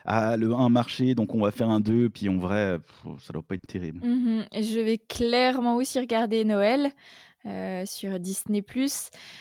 ah, le 1 marché, donc on va faire un 2, puis en vrai, ça ça doit pas être terrible. Mhm. Je vais clairement aussi regarder Noël euh, sur Disney.